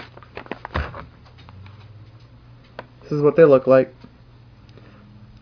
This is what they look like.